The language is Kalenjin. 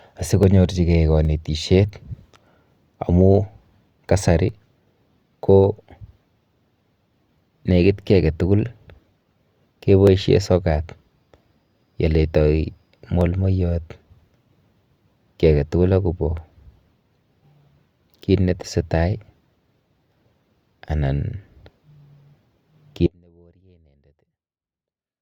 asikonyorchike konetisiet amun kasari negit ki agetugul ih keboisien sogat. Yeletai molmolyat yeletai kiage tugul. Kit netesetai ih anan kit